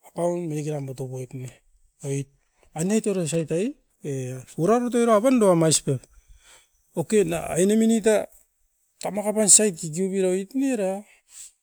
apaun minekeram butopoit ne. Oit aine otorai saitaii e puratote rapaun duamai sipa, oke na aineminita tamakapan saiti tituibiroit'n era